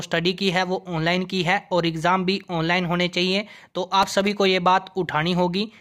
study की है वो ऑनलाइन की है और एग्ज़ाम भी ऑनलाइन होने चाहिए तो आप सभी को ये बात उठानी होगी